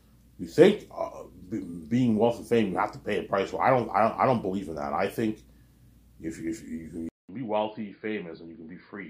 you think uh, b- being wealth and fame, you have to pay a price. Well, I don't, I don't, I don't believe in that. I think if, if you, can, you can be wealthy, famous, and you can be free,